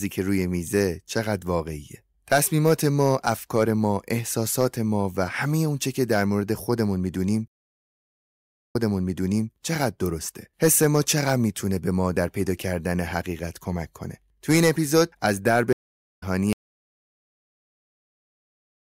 که روی میزه چقدر واقعیه تصمیمات ما، افکار ما، احساسات ما و همه اونچه که در مورد خودمون میدونیم چقدر درسته. حس ما چقدر میتونه به ما در پیدا کردن حقیقت کمک کنه. تو این اپیزود از درب پنهانی میشیم